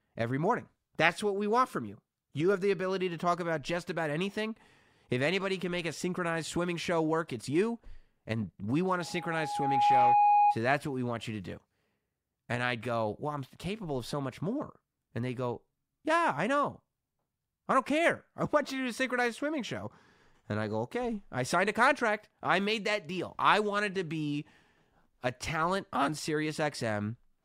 every morning. That's what we want from you. You have the ability to talk about just about anything. If anybody can make a synchronized swimming show work, it's you. And we want a synchronized swimming show. So that's what we want you to do. And I'd go, well, I'm capable of so much more. And they go, yeah, I know. I don't care. I want you to do a synchronized swimming show. And I go, okay. I signed a contract. I made that deal. I wanted to be a talent on Sirius XM.